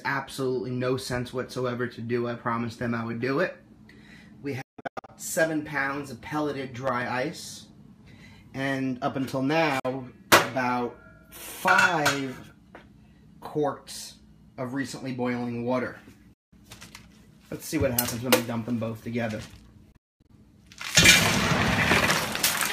absolutely no sense whatsoever to do, I promised them I would do it. We have about 7 pounds of pelleted dry ice, and up until now, about 5 quarts of recently boiling water. Let's see what happens when we dump them both together.